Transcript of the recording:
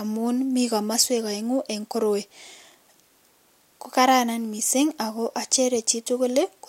amun mi komoswek oengu en koroii, kokararan misink ako ochere chitugul